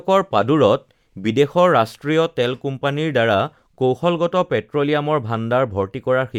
পাদুৰত বিদেশৰ ৰাষ্ট্ৰীয় তেল কোম্পানীৰ দ্বাৰা কৌশলগত পেট্ৰ লিয়ামৰ ভাণ্ডাৰ ভৰ্তি কৰাৰ